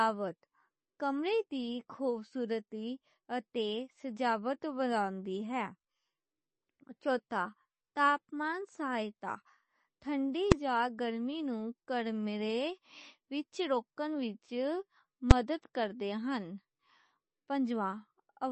کمرے دی خوبصورتی اتے سجاوٹ ودھاؤندے ہن۔ چوتھا، تاپمان سہِتا، ٹھنڈی جاں گرمی نوں کمرے وچ روکਣ وچ مدد کردے ہن۔ پنجواں،